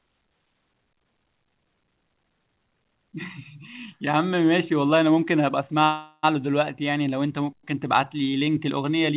يا عم ماشي والله أنا ممكن أبقى أسمع له دلوقتي يعني لو أنت ممكن تبعت لي لينك الأغنية ليه